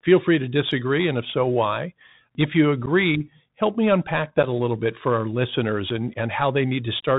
Feel free to disagree, and if so, why? If you agree, help me unpack that a little bit for our listeners and, and how they need to start